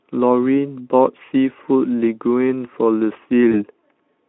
Laurene bought Seafood Linguine for Lucile